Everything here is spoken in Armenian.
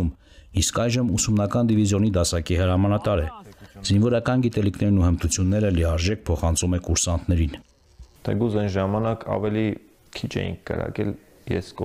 իսկ այժմ ուսումնական դիվիզիոնի դասակի հրամանատար է։ Զինվորական գիտելիքներն ու հմտությունները լիարժեք փոխանցում է կուրսանտներին։ Թեգուզ այն ժամանակ ավելի քիչ էինք կրակել ես